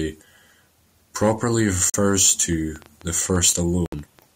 properly refers to the first alone.